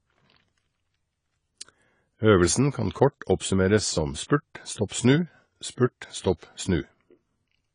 Øvelsen kan kort oppsummeres som "spurt, stopp, snu ; spurt, stopp, snu".